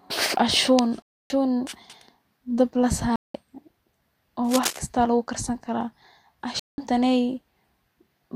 Ashun ,ashun dablasare oo wax kasta lagu karsankara ,ashuntaney